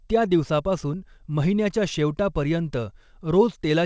त्या दिवसापासून महिन्याच्या शेवटापर्यंत, रोज तेलाचे